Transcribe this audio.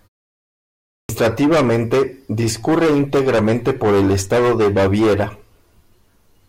Administrativamente, discurre íntegramente por el estado de Baviera.